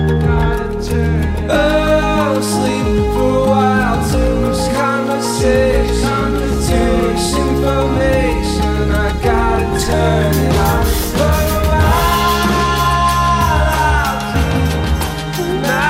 say